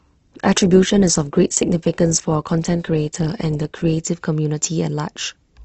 attribution is of great significance for A content creator and the creative community at large